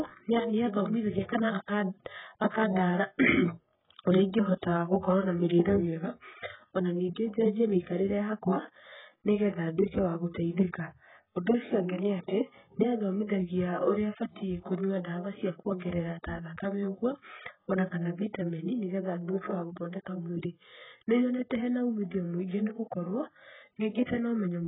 nĩ athomithagia kana akandara ũrĩa ingĩhota gũkorwo na mĩrĩre mĩega, ona ningĩ njenjie mĩikarĩre yakwa nĩgetha nduĩke wa gũteithĩka. Ũndũ ũcio ũngĩ nĩ atĩ, nĩ athomithagia ũrĩa batiĩ kũnyua ndawa cia kuongerera ta thakame ũguo, ona kana vitameni, nĩgetha nduĩke wa gũthondeka mwĩrĩ. Nĩ nyonete hena umithio mũingĩ nĩgũkorwo, nĩngĩte na ũmenyo